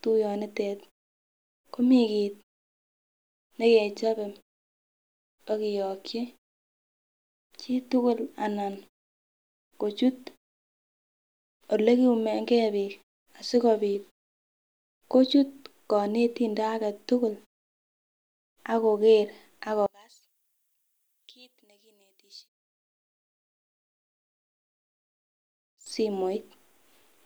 tuyonitet komikiit neke chope akiyokchi chitugul anan kochut ole kiyumenge biik asikobit kochut konetindet age tugul ako ker ako kass kit nekinetishe en tuiyet kochuten simoit.